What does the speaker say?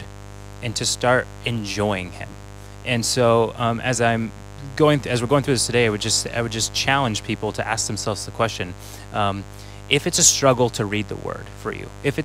and to start enjoying Him. And so, um, as I'm going, th- as we're going through this today, I would just, I would just challenge people to ask themselves the question: um, if it's a struggle to read the Word for you, if